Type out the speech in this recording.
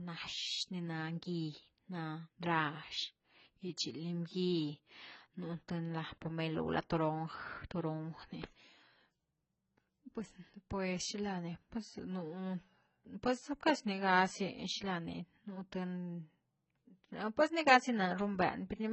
nax ni na ngi na ndrax gi chi, lim gy, un th ni la pomelo, gulá toronja-toronja ni pues-pues xilani nú, pues casi ni ga zy xila ni nú th’ni, pues ni ga zy run’ve, ni